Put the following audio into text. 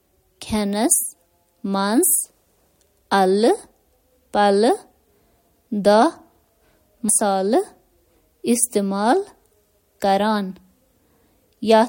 استعمال کران، یَتھ